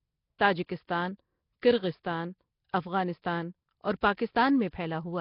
Tajikistan, Kyrgyzstan, Afghanistan اور پاکستان میں پھیلا ہوا